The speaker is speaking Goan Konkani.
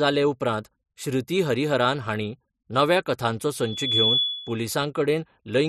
जाले उपरांत श्रुती हरिहरान हांणी नव्या कथांचो संच घेवन पुलिसां कडेन